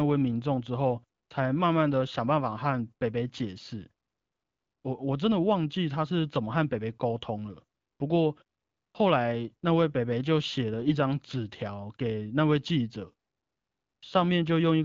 位民众之后，才慢慢的想办法和北北解释。我我真的忘记他是怎么和北北沟通了。不过后来那位北北就写了一张纸条给那位记者。上面就用一